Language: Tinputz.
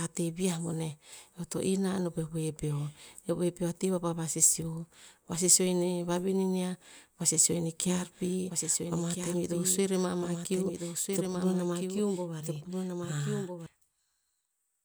tateh viah boneh. Eo to inan o po we peo, eh we peo a ti vapa vasisio. Vasisio ineh vavine nia, vasisio ine kear pi. Pa ma tem ito sue rer ma pa ma kiu, i to pok non ama kiu bo vari.